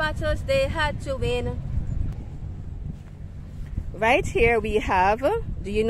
battles they had to win. Right here we have, do you